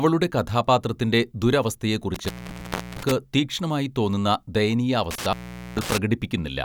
അവളുടെ കഥാപാത്രത്തിൻ്റെ ദുരവസ്ഥയെക്കുറിച്ച് തീക്ഷ്ണമായി തോന്നുന്ന ദയനീയാവസ്ഥ പ്രകടിപ്പിക്കുന്നില്ല.